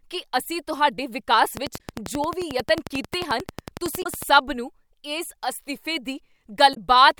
ਕੀ ਅਸੀਂ ਤੁਹਾਡੇ ਵਿਕਾਸ ਵਿੱਚ ਜੋ ਵੀ ਯਤਨ ਕੀਤੇ ਹਨ, ਤੁਸੀਂ ਉਸ ਸਭ ਨੂੰ ਇਸ ਅਸਤੀਫੇ ਦੀ ਗੱਲਬਾਤ